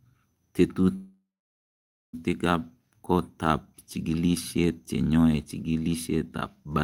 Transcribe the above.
tekutik koinutikab kotab chikilisiet cheyoe chekilisietab